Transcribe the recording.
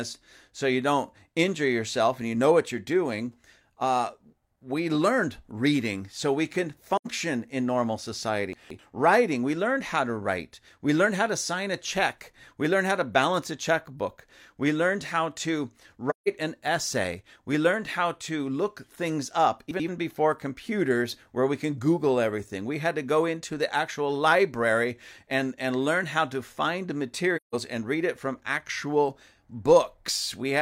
this so you don't injure yourself and you know what you're doing uh, we learned reading so we can function in normal society. Writing, we learned how to write. We learned how to sign a check. We learned how to balance a checkbook. We learned how to write an essay. We learned how to look things up even before computers where we can Google everything. We had to go into the actual library and, and learn how to find materials and read it from actual books. We